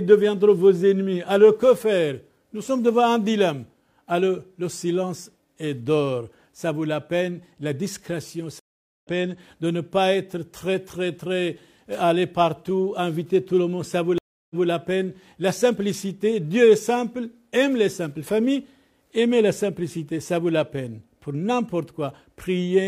deviendront vos ennemis. Alors que faire Nous sommes devant un dilemme. Alors le silence est d'or. Ça vaut la peine, la discrétion, ça peine de ne pas être très, très, très euh, aller partout, inviter tout le monde, ça vaut la peine. La simplicité, Dieu est simple, aime les simples. Famille, aimez la simplicité, ça vaut la peine pour n'importe quoi. Priez,